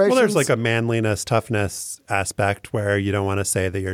Well, there's like a manliness, toughness aspect where you don't want to say that you're